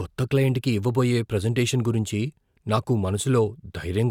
కొత్త క్లయింట్కి ఇవ్వ బోయే ప్రెజెంటేషన్ గురించి నాకు మనసులో ధైర్యంగా